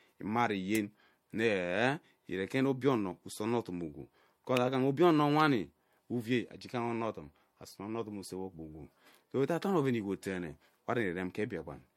imara iyen mme ehee obie ono use onoden ugwu gee aghaha obie ono wani uvei agha onodum sewo gba ugwu so edaidene oven igot deene we ari nne rem ke Biakpan deene